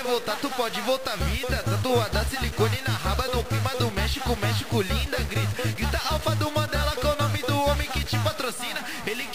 voltar, tu pode voltar vida. Tatuada silicone na raba no clima do México, México linda, grita, grita alfa do Mandela com o nome do homem que te patrocina